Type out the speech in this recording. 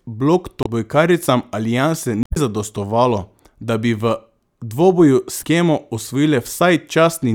blok odbojkaricam Alianse zadostovalo, da bi v dvoboju s Kemo osvojile vsaj častni